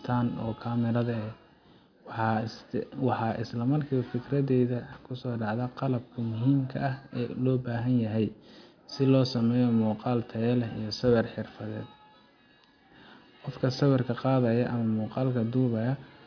stand oo kamerada eh waxaa isla markiba fikradeydaa kuso dhacda qalabka muhimka ah oo loo baxan yahay si loo sameeyo muuqaal taya leh iyo sawir xirfad leh, qofka sawirka qadaya ama sawirka dubaya